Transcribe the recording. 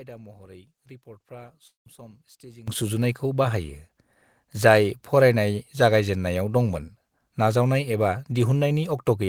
आइदा महरै, रिपर्टफ्रा सम-सम स्टेजिं सुजुनायखौ बाहायो, जाय फरायनाय जागायजेननायाव दंमोन, नाजावनाय एबा दिहुन्नायनि अक्ट'